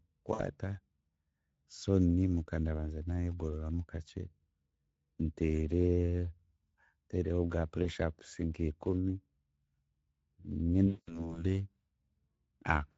kukukwata so niimuka ndabanza naayegororamu kakye nteere, nteereho bwa pureeshapusi nk'ikumi, nyenanuure,